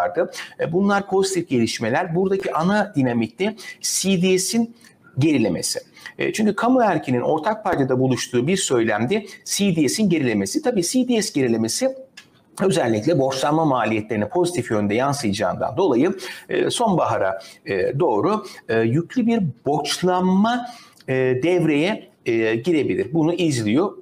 vardı. E, bunlar pozitif gelişmeler. Buradaki ana dinamikte CDS'in gerilemesi. E, çünkü kamu erkinin ortak paydada buluştuğu bir söylemdi CDS'in gerilemesi. Tabii CDS gerilemesi özellikle borçlanma maliyetlerini pozitif yönde yansıyacağından dolayı e, sonbahara e, doğru e, yüklü bir borçlanma devreye e, girebilir. Bunu izliyor